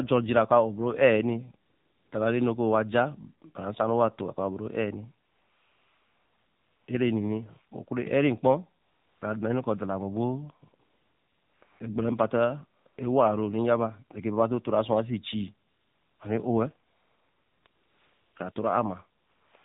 jo jira ku a o r bo ru ēar n̄ni labi enu ru wa j̄a be re nsan ro wa tōo we-l ku a-o ere ninni o ku re ēar re npki-ka ra nn̄e ru ku dalawen no egbere pa ta ewa rool re ja be, re ke ba ba too to ra suwa oso chii, ho re ō we-l kara tora ēar ma,